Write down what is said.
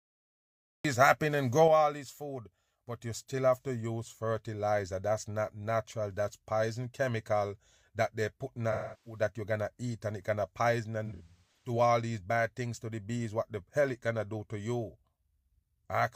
these happen and grow all this food. But you still have to use fertilizer. That's not natural. That's poison chemical that they're putting on that you're gonna eat and it gonna poison and do all these bad things to the bees. What the hell it gonna do to you? Ask